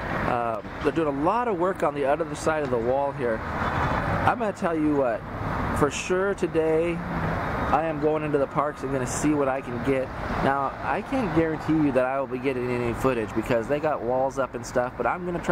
Um, they're doing a lot of work on the other side of the wall here. I'm going to tell you what, for sure today I am going into the parks and going to see what I can get. Now, I can't guarantee you that I will be getting any footage because they got walls up and stuff, but I'm going to